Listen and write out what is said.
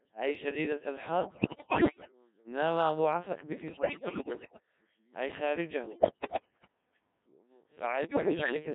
أي شديدة الحر نام أبو عفك بفناء بيته أي خارجه فعلم بذلك